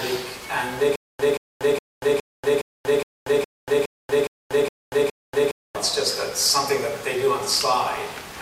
and they can It's just that something that they do on the side.